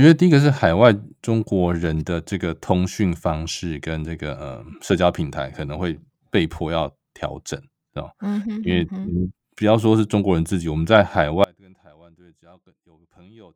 得第一个是海外中国人的这个通讯方式跟这个呃社交平台可能会被迫要调整，知道因为不要说是中国人自己，我们在海外